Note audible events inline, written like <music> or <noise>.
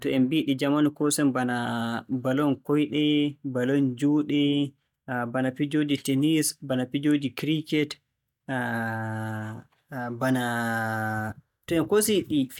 To en mbi'ii ɗi jamanu koosen bana balon koyɗe balon juuɗe, <hesitation> bana pijooji tennis, bana pijooji kiriiket. <hesitation> Bana - bana to en koosii ɗi